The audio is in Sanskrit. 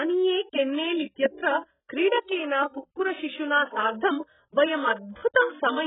स्थानीये केन्नेल् इत्यत्र क्रीडकेन कुक्कुरशिशुना सार्धं वयम् अद्भुतं समयं